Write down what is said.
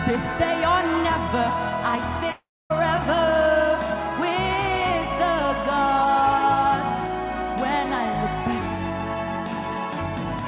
This day or never, I sit forever.